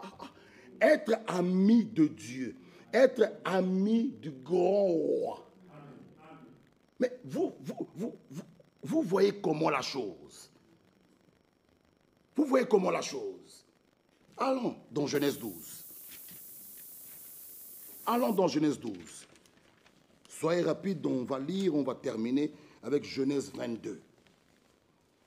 ah, être ami de Dieu. Être ami du grand roi. Mais vous, vous, vous, vous, vous voyez comment la chose. Vous voyez comment la chose. Allons dans Genèse 12. Allons dans Genèse 12. Soyez rapide, on va lire, on va terminer avec Genèse 22.